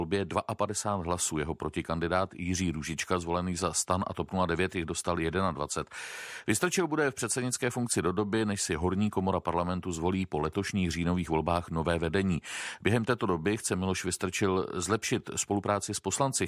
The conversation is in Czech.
volbě 52 hlasů. Jeho protikandidát Jiří Ružička, zvolený za stan a TOP 09, jich dostal 21. Vystrčil bude v předsednické funkci do doby, než si horní komora parlamentu zvolí po letošních říjnových volbách nové vedení. Během této doby chce Miloš Vystrčil zlepšit spolupráci s poslanci.